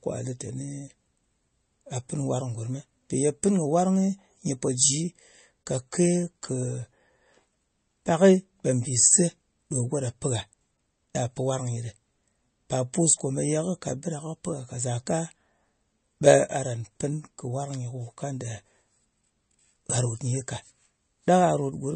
kwa lɨ teni gha pɨn warng ngurmɨ. Mpì ye pɨn kɨ warng nyɨ pò ji kake kɨ, pakgɨ ɓe mbìse ɗo go ɗa pɨ gha ɗa pɨ warng nyɨ ɗɨ. Par pus ko ye kɨ ka bɨ ɗa ko kɨ pɨ gha zaka, ɓe gha kàran pin kɨ warng nyɨ ko kanda a rot nyi ka. Ɗang gha rot gurm